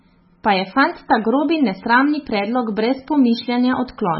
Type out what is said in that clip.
Pa je fant ta grobi nesramni predlog brez pomišljanja odklonil.